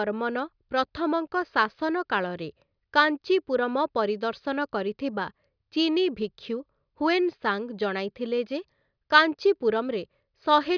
ପ୍ରଥମଙ୍କ ଶାସନ କାଳରେ କାଞ୍ଚିପୁରମ ପରିଦର୍ଶନ କରିଥିବା ଚୀନୀ ଭିକ୍ଷୁ ହୁଏନ୍‌ ସାଂ ଜଣାଇଥିଲେ ଯେ କାଞ୍ଚିପୁରମ୍‌ରେ ଶହେଟି